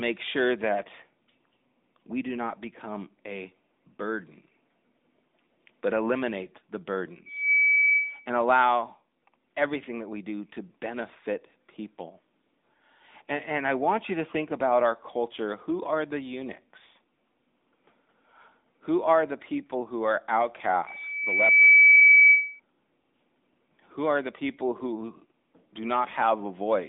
make sure that we do not become a burden, but eliminate the burdens and allow everything that we do to benefit people. And, and, I want you to think about our culture. Who are the eunuchs? Who are the people who are outcasts, the lepers? Who are the people who do not have a voice